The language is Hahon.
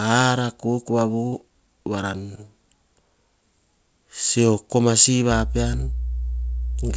ar akuk, se okoma siva pean.